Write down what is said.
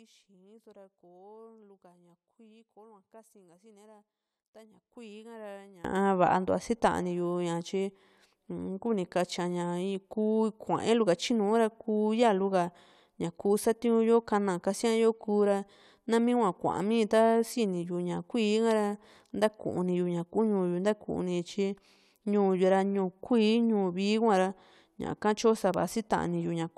xiiso ra kò´o lu ka ña kuíí ko lua kasi´n ka sine ra taña kuíí hara ña va´a ntua sitaniyu ña tyi u´un kuni katyia ña ku kuaelu ka tyinu ra kuu yaaluka ñaku satiuyo kana kasiayo ku ra nami hua kuami ta sini yu ña kuíí ha´ra ntakuni yu ña ku ñuu yu ntakuni tyi ñuu yu´ra ñuu kuíí ñuu vii hura ñaka tyo sava sitani yu ña